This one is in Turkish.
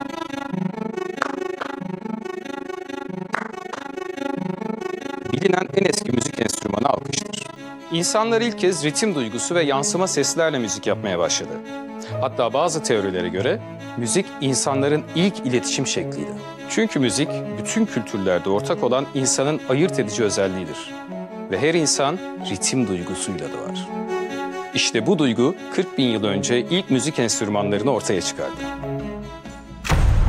Bilinen en eski müzik enstrümanı alkıştır. İnsanlar ilk kez ritim duygusu ve yansıma seslerle müzik yapmaya başladı. Hatta bazı teorilere göre müzik insanların ilk iletişim şekliydi. Çünkü müzik bütün kültürlerde ortak olan insanın ayırt edici özelliğidir. Ve her insan ritim duygusuyla doğar. İşte bu duygu 40 bin yıl önce ilk müzik enstrümanlarını ortaya çıkardı.